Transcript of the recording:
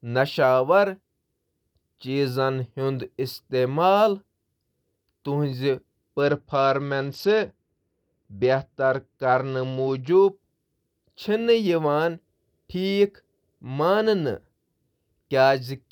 خٲطرٕ چھُ سٹیرایڈُک استعمال کرُن دھوکہ دہی ماننہٕ یِوان، تہٕ